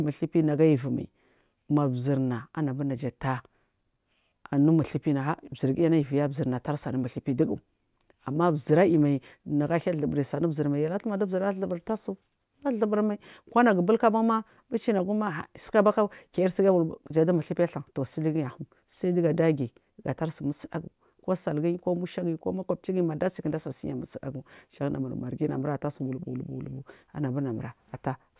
musufi na gayi vumai mazirna anabur na tah anu musufina a zirgiyana ivuya zirna atasuanu musufi dugu amma zir imai naga hya thuzubu anu zirmai abar duzir a athuzubu tahzu athuzuburma konagu bulk banma bucinagum ma asiku baku kesigawul jan mu ma asiku baku kesigawul jan mu thufi dhan tusiligiyi gatar sumu suɗagu kusalgiyi, kumushagiyi ku makobeigiyi madasi kindesai siya musudagu jan namur margi ya atasu wulkwulkwulk aburna mura tah